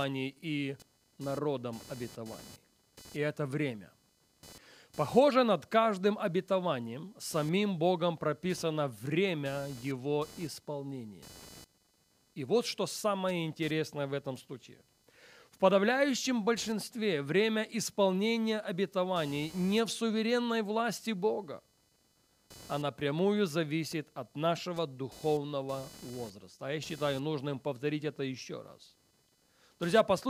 и народом обетований. И это время. Похоже, над каждым обетованием самим Богом прописано время его исполнения. И вот что самое интересное в этом случае. В подавляющем большинстве время исполнения обетований не в суверенной власти Бога, а напрямую зависит от нашего духовного возраста. А я считаю нужным повторить это еще раз. Друзья, послушайте